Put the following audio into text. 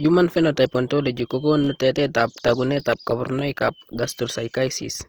Human Phenotype Ontology kogonu tetet ab tagunet ak kabarunaik ab gastroschisis